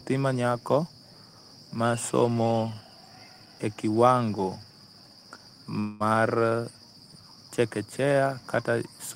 nyathi manyako masomo e kiwango mar chekechea kata